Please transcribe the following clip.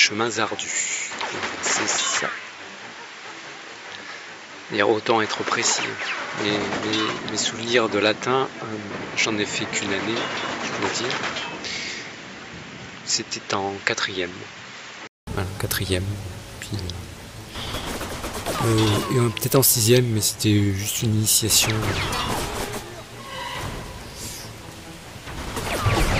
chemins ardus. C'est ça. a autant être précis. Hein. Mes, souvenirs de latin, euh, j'en ai fait qu'une année, je peux dire. C'était en quatrième. Voilà, quatrième. Euh, et peut-être en sixième, mais c'était juste une initiation.